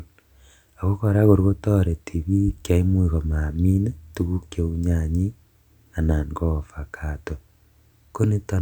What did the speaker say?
ago koraa kor kotoreti biik che imuch komin tuguk cheu nyanyik ak avokato konit